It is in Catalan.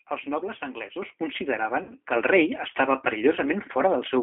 els nobles anglesos consideraven que el rei estava perillosament fora del seu